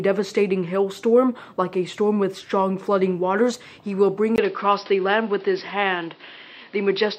devastating hailstorm, like a storm with strong flooding waters. He will bring it across the land with his hand. The majestic